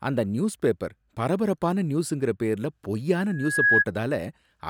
அந்த news paper பரபரப்பான நியூஸுங்கற பேர்ல பொய்யான நியூஸ போட்டதால